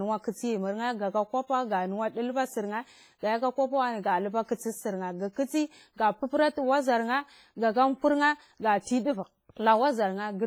lungo kutsi yimur neh ga ka kopa ga longa dulbo sorne kadiyaya hopo wai ani ga lungwa kitsi surne gu kitsi ga purpurati wozor neh ani gayati ga ka mgor nheh gati duvai